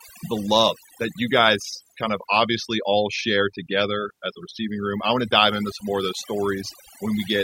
the love that you guys kind of obviously all share together as a receiving room. I want to dive into some more of those stories when we get